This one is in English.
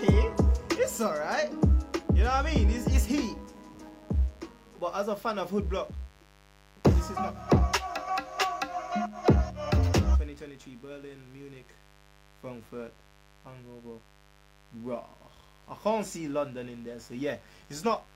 alright. You know what I mean? It's, it's heat. But as a fan of Hoodblaq, this is not. 2023 Berlin, Munich, Frankfurt, Hannover. bro. I can't see London in there, so yeah, it's not